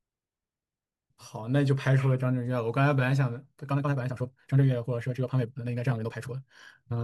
好，那就排除了张震岳了。我刚才本来想，刚才刚才本来想说张震岳或者说这个潘玮柏的，那应该这两个人都排除了。